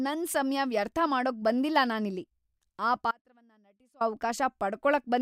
ನನ್ ಸಮಯ ವ್ಯರ್ಥ ಮಾಡೋಕ್ ಬಂದಿಲ್ಲ ನಾನಿಲ್ಲಿ! ಈ ಅವ್ಕಾಶ ಪಡ್ಕೊಳಕ್‌